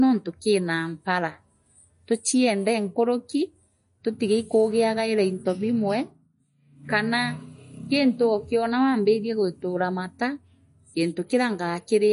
nontri kina mpara tuichenda nkuiniki tutige ii kugiangaria into bimwe kana gintu ukiona waambina gwithira mataa ginti kiria ngakiria